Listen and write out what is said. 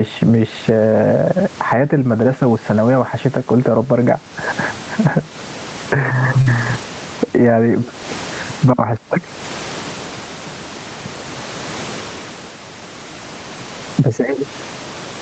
مش مش آه، حياة المدرسة والثانوية وحشتك قلت يا رب ارجع يعني ما وحشتكش بس هي-